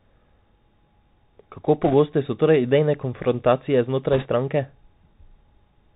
Kako pogoste so torej idejne konfrontacije znotraj stranke?